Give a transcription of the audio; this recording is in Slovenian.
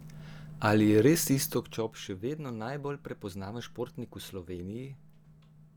Ali je res Iztok Čop še vedno najbolj prepoznaven športnik v Sloveniji?